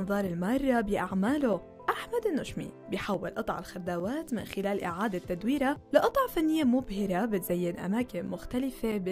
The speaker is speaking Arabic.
أنظار المارة بأعماله أحمد النشمي بيحول قطع الخداوات من خلال إعادة تدويرها لقطع فنية مبهرة بتزين أماكن مختلفة